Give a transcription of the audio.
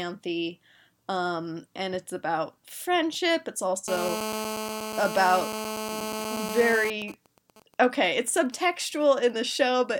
Anthy. Um, and it's about friendship. It's also about very okay, it's subtextual in the show, but